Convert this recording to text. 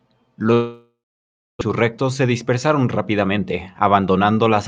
Los insurrectos se dispersaron rápidamente, abandonando las